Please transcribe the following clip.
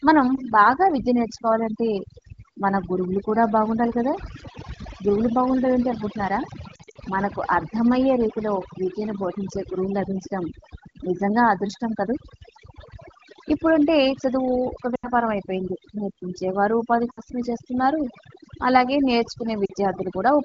మనం బాగా విద్య నేర్చుకోవాలంటే మన గురువులు కూడా బాగుండాలి కదా గురువులు బాగుండడం ఏంటి అనుకుంటున్నారా మనకు అర్థమయ్యే రీతిలో విద్యను బోధించే గురువులు లభించడం నిజంగా అదృష్టం కదూ ఇప్పుడంటే చదువు ఒక వ్యాపారం అయిపోయింది నేర్పించేవారు ఉపాధి కోసమే చేస్తున్నారు అలాగే నేర్చుకునే విద్యార్థులు కూడా